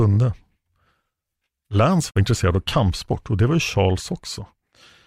kunde. Lance intresserad av kampsport och det var ju Charles också.